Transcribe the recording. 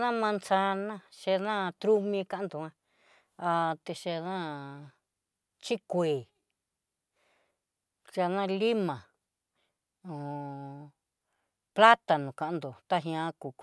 manzana, chena tr ikando jan cheda chikui, chena lima ho plano kando tangia ko